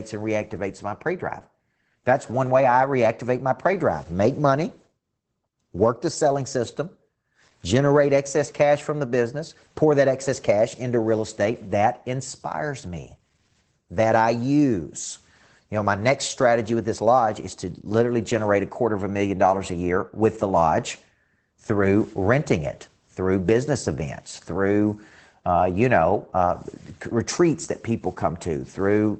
and reactivates my prey drive. That's one way I reactivate my prey drive. Make money, work the selling system, generate excess cash from the business, pour that excess cash into real estate. That inspires me, that I use. You know, my next strategy with this lodge is to literally generate a quarter of a million dollars a year with the lodge through renting it, through business events, through, uh, you know, uh, retreats that people come to, through